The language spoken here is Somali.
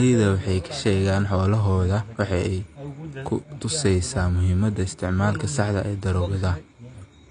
waxay ka sheegaan xoolahooda waxay ku tusaysaa muhiimada isticmaalka saxda ah ee daroogada.